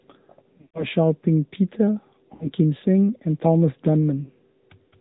Law Shau Ping Peter Kim Seng and Thomas Dunman